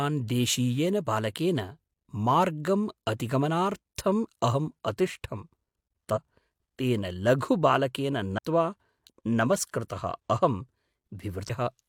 जपान्देशीयेन बालकेन मार्गम् अतिगमनार्थम् अहम् अतिष्ठम्, तेन लघुबालकेन नत्वा नमस्कृतः अहं विवृतास्यः